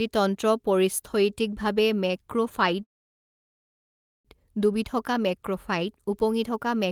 পৰিস্থিতিতন্ত্ৰ পৰিস্থৈতিকভাৱে মেক্ৰোফাইট, ডুবি থকা মেক্ৰোফাইট, ওপঙি থকা